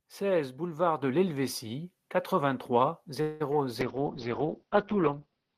seize boulevard de l'Hélvétie, quatre-vingt-trois, zéro zéro zéro à Toulon